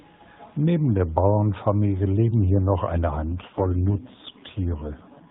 Neben der Bauernfamilie leben hier noch eine Handvoll Nutztiere.